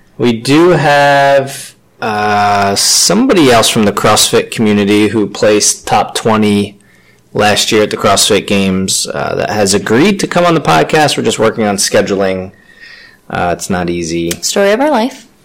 we do have uh, somebody else from the CrossFit community who placed top 20 last year at the CrossFit Games uh, that has agreed to come on the podcast. We're just working on scheduling. Uh, it's not easy. Story of our life.